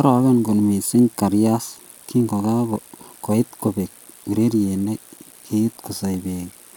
Kiorogen kot missing Karius kingokakobek ureriet ne kiit kosoi beek